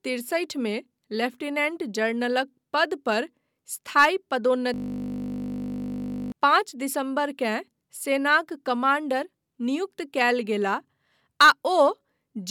तिरसठि मे लेफ्टिनेंट जनरलक पद पर स्थायी पदोन्नति पाँच दिसम्बरकेँ सेनाक कमाण्डर नियुक्त कयल गेलाह आ ओ